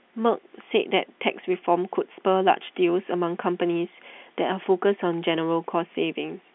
Merck said that tax reform could spur large deals among companies that are focused on general cost savings